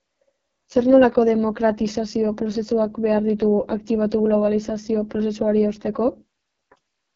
Zer nolako demokratizazio prozesuak behar ditugu aktibatu globalizazio prozesuari eusteko?